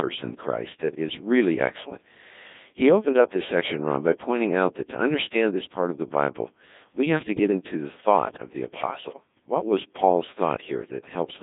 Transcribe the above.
person, Christ, that is really excellent. He opened up this section, Ron, by pointing out that to understand this part of the Bible, we have to get into the thought of the apostle. What was Paul's thought here that helps